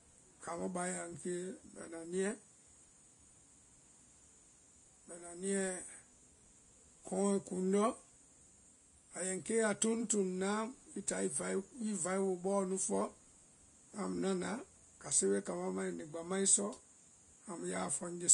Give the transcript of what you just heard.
káamɔɔ bai a ŋ kee ŋmbɛ na niɛ ŋmbɛ na niɛ kuŋɛ kuŋndɔ, a yɛ ŋ kea ya tuŋ tuŋ na i taa i vai i vai woo bɔɔ nu fɔ, amu na na kasebee kambá mai nigba ma i sɔ, amu ya a fɔ ŋye